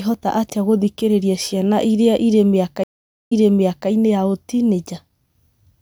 mangĩhota atĩa gũthikĩrĩria ciana iria irĩ mĩaka-inĩ ya ũtinĩnja?